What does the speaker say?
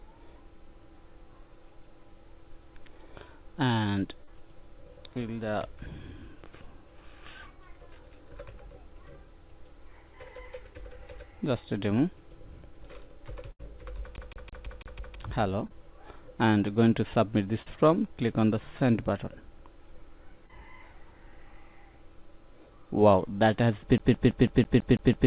and fill the just a demo hello and going to submit this from click on the send button wow that has been